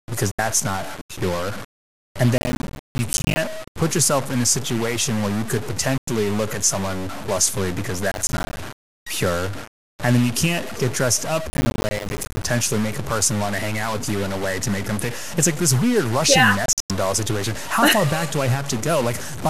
because that's not pure. And then you can't put yourself in a situation where you could potentially look at someone lustfully because that's not pure. And then you can't get dressed up in a way that could potentially make a person want to hang out with you in a way to make them think it's like this weird Russian yeah. nesting doll situation. How far back do I have to go? Like by